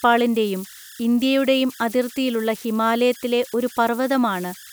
നേപ്പാളിന്റെയും ഇന്ത്യയുടെയും അതിർത്തിയിലുള്ള ഹിമാലയത്തിലെ ഒരു പർവതമാണ്